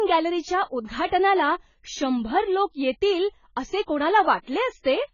गॅलरीच्या उद्घाटनाला शंभर लोक येतील असे कोणाला वाटले असते?